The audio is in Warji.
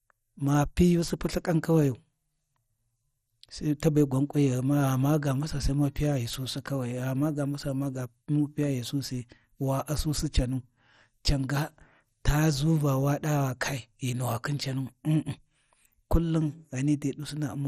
ma Pinyusi lthikan kawayu Sai tabe gwan ƙunyi ghuma gha maga masau Sai ma piya ghi susi kawai, gha maga masau Sai maga piya ghi susi, wa U’susi canu, can ga ta ʒu vawa ɗa ghi nuwa khin canu kullum ghani dai ɗu suna U’ma